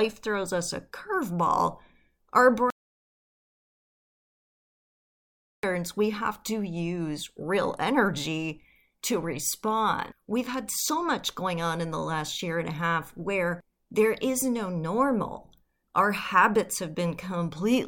throws us a curveball, our brain patterns. We have to use real energy to respond. We've had so much going on in the last year and a half where there is no normal. Our habits have been completely